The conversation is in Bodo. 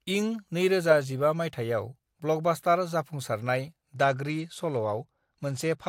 इं 2015 माइथायाव ब्लकबास्तार जाफुंसारनाय दागड़ी चलआव मोनसे